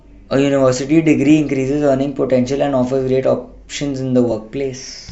a university degree increases earning potential and offers greater options in the workplace